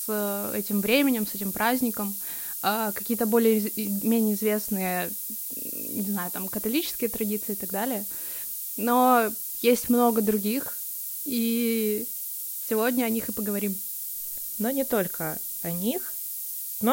а, этим временем, с этим праздником, а, какие-то более-менее известные, не знаю, там, католические традиции и так далее. Но есть много других, и Сегодня о них и поговорим. Но не только о них. Но